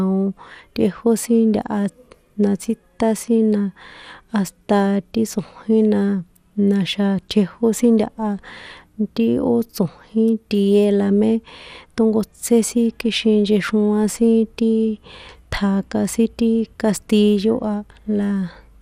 tꞌejó sin ntaha na tsítán sin na hasta ti tso̱jín na, na̱xa̱ tjejó sin ntaha, ti ó tso̱jín tië la mé tónkotsé sin kixin nchexroan sin ti tjaka sin ti castillo a, la